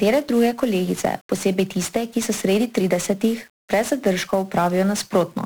druge kolegice, posebej tiste, ki so sredi tridesetih, brez zadržkov pravijo nasprotno.